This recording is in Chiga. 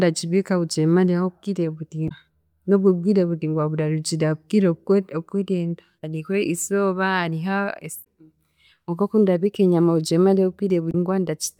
ndagibiika kugira emareho obwire buringwa, n'obwo bwire buringa burarugiirira ha bwire obwo obworenda; hariho izooba, hariho konka okundabiika enyama kugira ngu emareho obwire buringwa ndagita